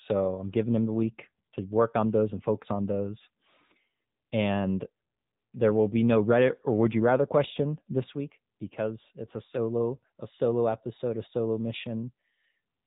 so I'm giving him the week to work on those and focus on those. And there will be no Reddit or Would You Rather question this week because it's a solo a solo episode, a solo mission,